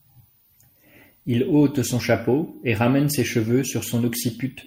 Il ôte son chapeau et ramène ses cheveux sur son occiput